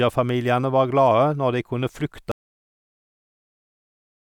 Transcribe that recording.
Nybyggjarfamiliane var glade når dei kunne flykta